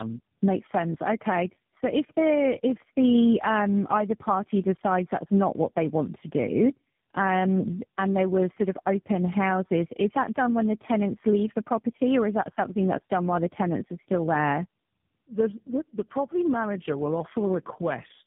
Um, Makes sense. Okay, so if the if the um, either party decides that's not what they want to do, um, and there was sort of open houses, is that done when the tenants leave the property, or is that something that's done while the tenants are still there? The, the, the property manager will often request,